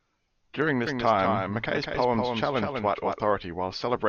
During this time, McKay's poems challenged white authority while celebrating